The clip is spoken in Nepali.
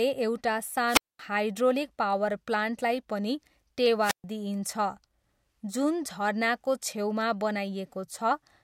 एउटा सानो हाइड्रोलिक पावर प्लान्टलाई पनि टेवा दिइन्छ, जुन झरनाको छेउमा बनाइएको छ